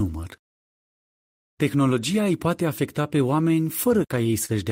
număr. Tehnologia îi poate afecta pe oameni fără ca ei să-și dea